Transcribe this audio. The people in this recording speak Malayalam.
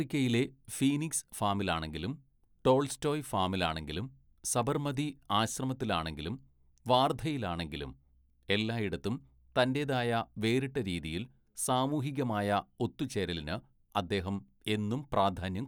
"ആഫ്രിക്കയിലെ ഫീനിക്‌സ് ഫാമിലാണെങ്കിലും ടോള്‍സ്റ്റോയ് ഫാമിലാണെങ്കിലും, സബര്‍മതി ആശ്രമത്തിലാണെങ്കിലും വാര്‍ധയിലാണെങ്കിലും എല്ലായിടത്തും തന്റേതായ വേറിട്ട രീതിയില്‍ സാമൂഹികമായ ഒത്തുചേരലിന് അദ്ദേഹം എന്നും പ്രാധാന്യം